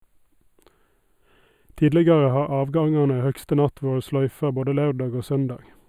Tidlegare har avgangane høgste natt vore sløyfa både laurdag og søndag.